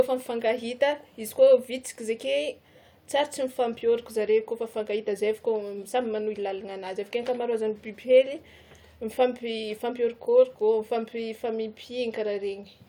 kaofa mifankahita izy kôa vitsika izy ake tsary tsy mifampiôroko zare kaofa fankahita zay vo kôa samby manohy làlagnanazy avy ake ankamarozan'ny biby hely mifampi- mifampiôrokôroko ô, mifampi- mifamihipihina karaha regny.